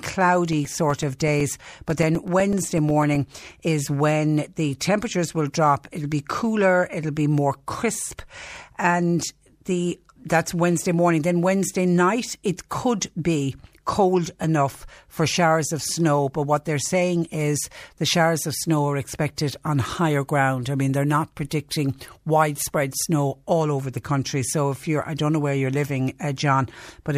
cloudy sort of days, but then Wednesday morning is when the temperatures will drop. It'll be cooler, it'll be more crisp and the that's Wednesday morning. Then Wednesday night, it could be cold enough for showers of snow. But what they're saying is the showers of snow are expected on higher ground. I mean, they're not predicting widespread snow all over the country. So if you're, I don't know where you're living, uh, John, but